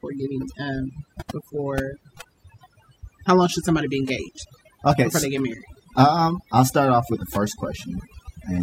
getting um before how long should somebody be engaged? Okay. Before so, they get married. Um, I'll start off with the first question and